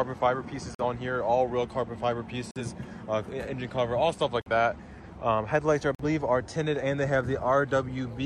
carbon fiber pieces on here all real carbon fiber pieces uh, engine cover all stuff like that um, headlights are, i believe are tinted and they have the rwb